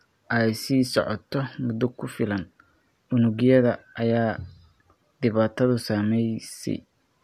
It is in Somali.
ay sii socoto muddo ku filan, unugyada aagga ay dhibaatadu saameysey